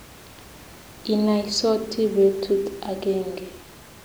Inaisoti betut agenge